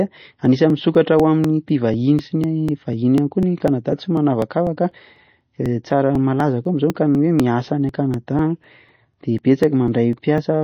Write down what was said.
Anisan'ny misokatra ho amin'ny mpivahiny sy ny vahiny ihany koa ny Kanada, tsy manavakavaka, tsara sy malaza koa amin'izao hoe miasa any Kanada an, dia betsaka mandray mpiasa